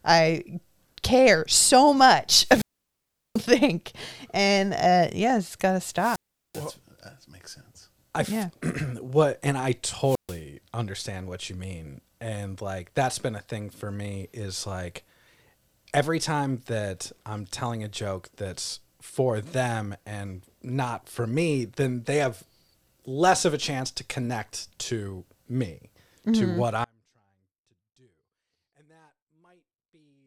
I care so much think. And uh, yeah, it's got to that makes sense. I f- yeah. what, and I totally understand what you mean. And like, that's been a thing for me is like, every time that I'm telling a joke that's for them and not for me, then they have less of a chance to connect to me, mm-hmm. to what I'm